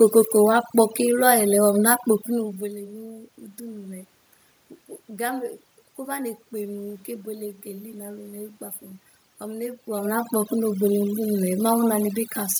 kokoko wakpɔ kilʋ ayɛlɛ wafɔnakpɔɛ kʋ nobuele nʋdʋnʋ lɛ ko gamɛ kʋfa nekpe mʋ wʋkebʋele keli nalʋni ʋkpafo wafɔne wafɔnakpɔ nobʋele nʋ ʋdʋnʋ. Lɛ mawʋ nami bi kasʋ